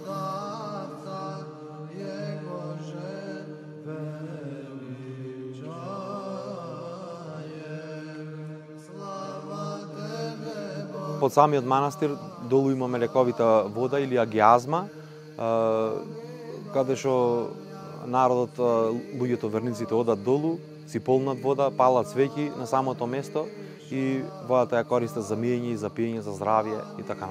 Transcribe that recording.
под самиот манастир долу имаме лековита вода или агиазма, каде што народот, луѓето, верниците одат долу, си полнат вода, палат свеќи на самото место и водата ја користат за миење, за пиење, за здравје и така